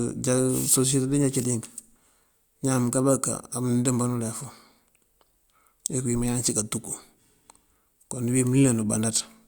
nja sosiyete nja dací dink, ñaan kábá këká amdëmban ulefu rek këwín bañaan cí katúku. Kon wí ulilanu bandaţ.